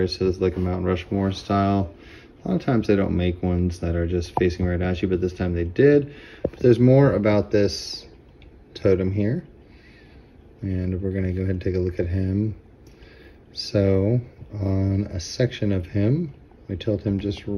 So it's like a Mountain Rushmore style a lot of times they don't make ones that are just facing right at you, but this time they did. But there's more about this totem here. And we're going to go ahead and take a look at him. So on a section of him, we tilt him just